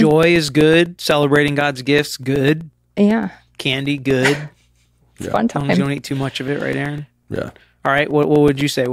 Joy is good. Celebrating God's gifts, good. Yeah. Candy, good. it's yeah. fun time. As you don't eat too much of it, right, Aaron? Yeah. All right. What what would you say?